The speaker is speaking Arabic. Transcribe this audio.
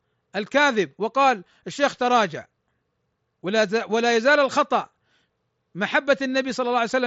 الكاذب وقال الشيخ تراجع ولا ولا يزال الخطا محبه النبي صلى الله عليه وسلم